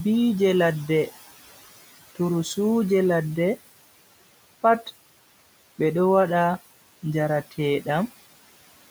Ngalbiije ladde, tursuuje ladde pat bedo wada njarateedam